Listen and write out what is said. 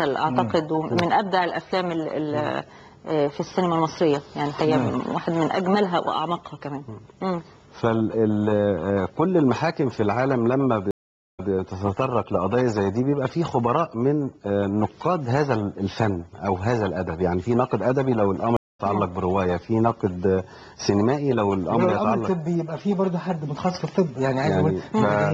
أعتقد ومن أبدع الأفلام إيه، في السينما المصرية يعني هي نعم. واحد من أجملها وأعمقها كمان فكل آه، المحاكم في العالم لما بتتطرق لقضايا زي دي بيبقى في خبراء من آه، نقاد هذا الفن او هذا الادب يعني في ناقد ادبي لو الامر يتعلق نعم. بروايه في ناقد آه، سينمائي لو الامر يتعلق لو يبقى في برضه حد متخصص في الطب يعني عايز يعني